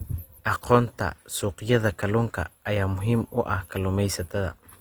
Aqoonta suuqyada kalluunka ayaa muhiim u ah kalluumaysatada.